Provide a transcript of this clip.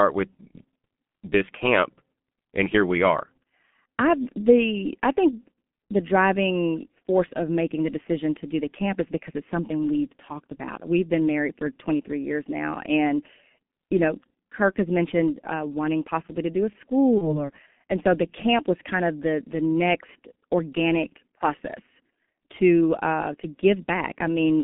with this camp, and here we are. I the I think the driving force of making the decision to do the camp is because it's something we've talked about. We've been married for 23 years now, and you know, Kirk has mentioned uh, wanting possibly to do a school, or and so the camp was kind of the the next organic process to uh, to give back. I mean,